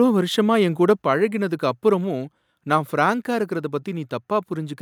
வருஷமா என் கூட பழகினதுக்கு அப்புறமும் நான் ஃபிரான்கா இருக்கிறத பத்தி நீ தப்பா புரிஞ்சுக்கிற